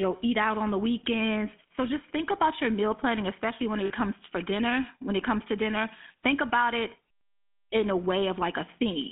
you'll eat out on the weekends. So just think about your meal planning, especially when it comes for dinner, when it comes to dinner. Think about it in a way of like a theme.